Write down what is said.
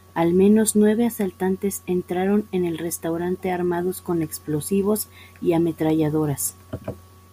Al menos nueve asaltantes entraron en el restaurante armados con explosivos y ametralladoras.